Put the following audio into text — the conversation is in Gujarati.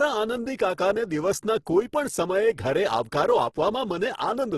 આનંદી કાકાને દિવસના કોઈપણ સમયે ઘરે આવકારો આપવામાં મને આનંદ